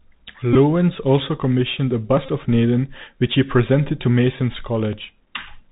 Lewins also commissioned a bust of Naden which he presented to Mason's College.